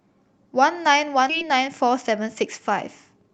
one nine one three nine four seven six five